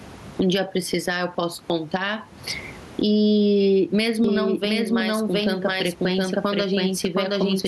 um dia precisar, eu posso contar. E mesmo não vendo mais com tanta frequência, quando a gente se vê é como se